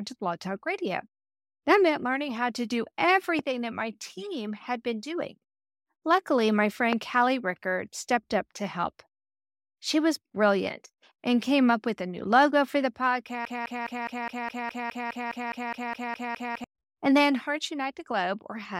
to Blog Talk Radio. That meant learning how to do everything that my team had been doing. Luckily, my friend Callie Rickard stepped up to help. She was brilliant and came up with a new logo for the podcast, And then Hearts Unite the Globe, or